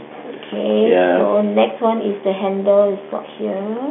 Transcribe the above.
okay so next one is the handle is not here